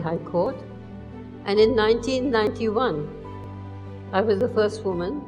High Court, and in 1991, I was the first woman